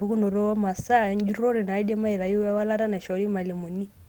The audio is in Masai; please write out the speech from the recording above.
empukunoto womasaa enjurrore naidim aitayu ewaklata naishori irmalimuni.